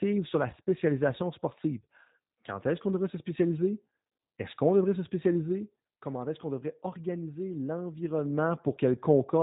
sur la spécialisation sportive. Quand est-ce qu'on devrait se spécialiser? Est-ce qu'on devrait se spécialiser? comment est-ce qu'on devrait organiser l'environnement pour qu'elle concorde